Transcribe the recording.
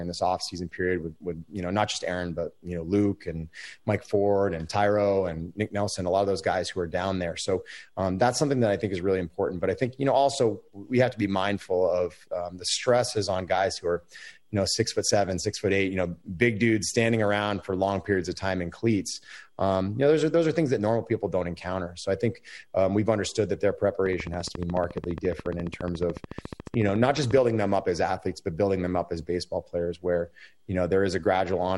this offseason period with, with, you know, not just Aaron, but, you know, Luke and Mike Ford and Tyro and Nick Nelson, a lot of those guys who are down there. So um, that's something that I think is really important. But I think, you know, also we have to be mindful of um, the stresses on guys who are you know six foot seven six foot eight you know big dudes standing around for long periods of time in cleats um, you know those are those are things that normal people don't encounter so i think um, we've understood that their preparation has to be markedly different in terms of you know not just building them up as athletes but building them up as baseball players where you know there is a gradual